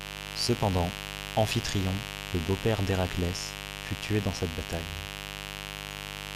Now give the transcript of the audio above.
Cependant, Amphitryon, le beau-père d'Héraclès, fut tué dans cette bataille.